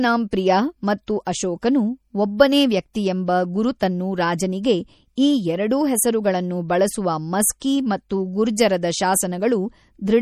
ದೇವನಾಂಪ್ರಿಯ ಮತ್ತು ಅಶೋಕನು ಒಬ್ಬನೇ ವ್ಯಕ್ತಿಯೆಂಬ ಗುರುತನ್ನು ರಾಜನಿಗೆ ಈ ಎರಡೂ ಹೆಸರುಗಳನ್ನು ಬಳಸುವ ಮಸ್ಕಿ ಮತ್ತು ಗುರ್ಜರದ ಶಾಸನಗಳು